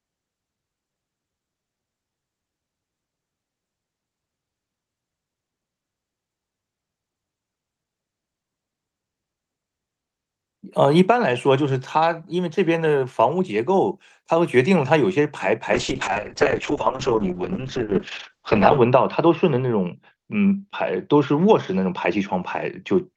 呃，一般来说，就是它因为这边的房屋结构，它会决定了它有些排排气排在厨房的时候，你闻是很难闻到，它都顺着那种嗯，排都是卧室那种排气窗排就